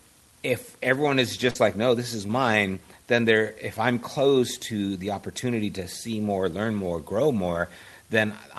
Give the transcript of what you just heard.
If everyone is just like, no, this is mine, then there, if I'm closed to the opportunity to see more, learn more, grow more, then